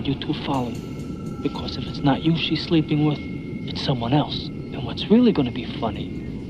you two follow me. Because if it's not you she's sleeping with, it's someone else. And what's really going to be